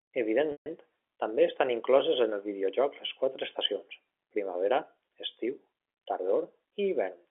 Evidentment, també estan incloses en el videojoc les quatre estacions: primavera, estiu, tardor i hivern.